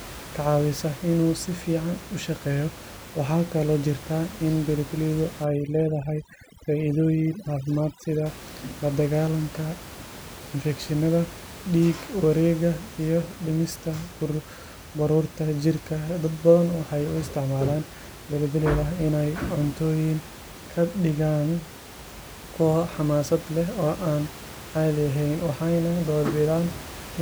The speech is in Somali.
caawisa inuu si fiican u shaqeeyo waxaa kaloo jirta in pilipilidu ay leedahay faa’iidooyin caafimaad sida la dagaallanka infekshanka dhiig wareegga iyo dhimista baruurta jirka dad badan waxay u isticmaalaan pilipilida inay cuntooyinka ka dhigaan kuwo xamaasad leh oo aan caadi ahayn waxayna doorbidaan